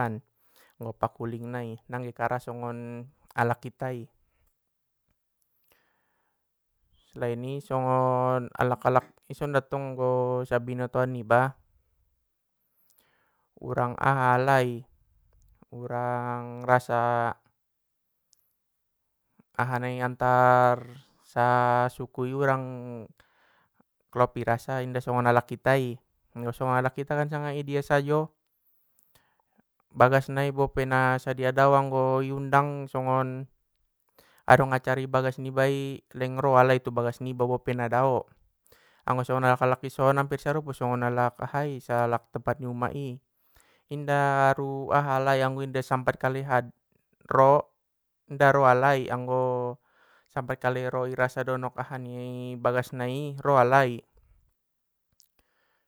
an, pakkuling nai nang be karas songon halak hita i, selain i songon alak alak i son dottong bo sa pambinotan niba, urang aha alai urang? Rasa, ahanai antar sa suku nai urang klop i rasa inda songon alak ita i sanga i dia sajo bagas nai bope na dao pala i undang songon adong acara i bagas niba i leng ro alai tu bagas nibai bope na dao, anggo songon alak alak i son hampir sarupo songon alak ahai i sa halak tempat ni umak i inda aru aha alai anggo inda sampat kalai ha- ro, inda ro alai, anggo sampat kalai ro i sangka donok bagas nii, ro alai,